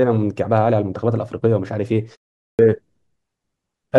دايما من كعبها عالي على المنتخبات الافريقيه ومش عارف ايه و-